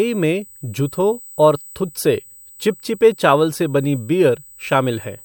पेय में जुथो और थुत्से, चिपचिपे चावल से बनी बियर शामिल हैं।